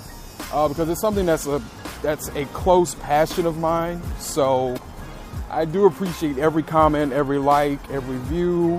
uh, because it's something that's a that's a close passion of mine. So. I do appreciate every comment, every like, every view,